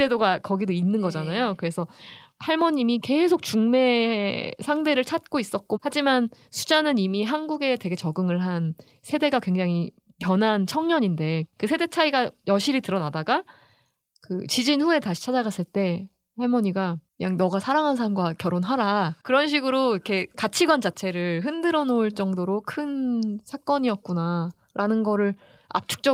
제도가 거기도 있는 네. 거잖아요. 그래서 할머님이 계속 중매 상대를 찾고 있었고 하지만 수자는 이미 한국에 되게 적응을 한 세대가 굉장히 변한 청년인데 그 세대 차이가 여실히 드러나다가 그 지진 후에 다시 찾아갔을 때 할머니가 그냥 너가 사랑한 사람과 결혼하라 그런 식으로 이렇게 가치관 자체를 흔들어 놓을 정도로 큰 사건이었구나라는 거를 압축적으로